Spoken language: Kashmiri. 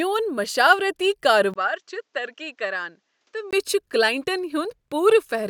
میون مشاورتی کارٕبار چھ ترقی کران، تہٕ مےٚ چھ کلاینٹن ہُند پُورٕ